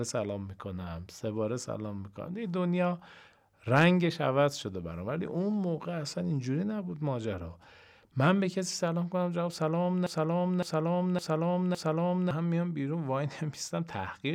سلام میکنم سه باره سلام میکنم دنیا رنگش عوض شده برام ولی اون موقع اصلا اینجوری نبود ماجرا من به کسی سلام کنم جواب سلامم هم میام بیرون وای نمیستم تحقیر